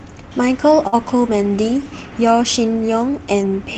Michael Olcomendy Yaw Shin Leong and